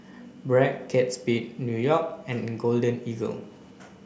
Bragg Kate Spade New York and Golden Eagle